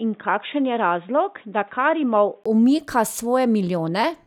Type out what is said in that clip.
In kakšen je razlog, da Karimov umika svoje milijone?